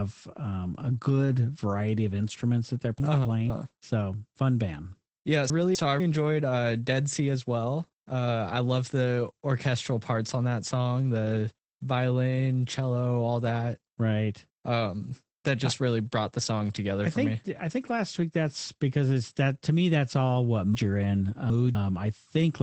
have um, a good variety of instruments that they're playing. Uh-huh. So fun band. Yeah, so I really enjoyed uh, Dead Sea as well. Uh, I love the orchestral parts on that song, the violin, cello, all that. Right. Um, that just really brought the song together I for think, me. I think last week that's because it's that to me that's all what mood you're in. Um, I think